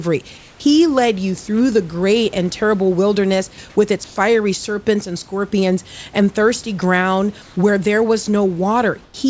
He led you through the great and terrible wilderness with its fiery serpents and scorpions and thirsty ground where there was no water. He